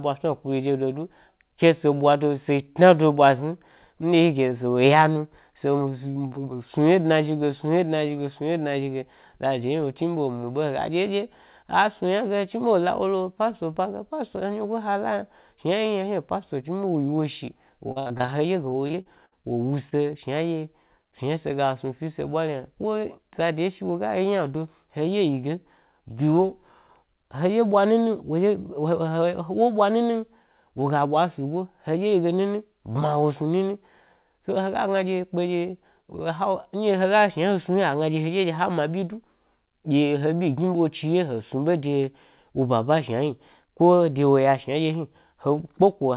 ɓwa snu ankini dedoyi du ke se ɓwado se tnado ɓwa zni nɗye yi gye se ya nu-se mu se snu ye dna zhige snuye dna zhige, snuye dna zhingo, zade wo chni ɓe wo mu ɓe. hega ɗye ɗye asnu ynage ha chni ɓe hela wo lo pastor ba ge pastor he nyi ha la yna shna yi yna hni’o pastor chni ɓe wo yi wo shi, wo ga heɗye ga woɗye, wo wuse shna edye, shna sega snu fi ‘se ɓwari yna ko, zade shi woga yi ynado, heɗye yi gen giwo heɗye ɓwa ninin wooye hehe wo ɓwa ninin woga ɓwa esuga he ɗye yi genimi bma wo snu nini kelo hega gna ɗye kpe ɗye ɗye ha wo nɗye he ma’byi du, ɗye heɓyi gni ɓe wo chiye has nu ɓe de he baba shna hni ko de wo ya shna eɗye hni he kpeeko